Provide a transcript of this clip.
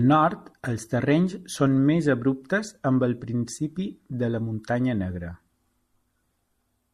nord, els terrenys són més abruptes amb el principi de la Muntanya Negra.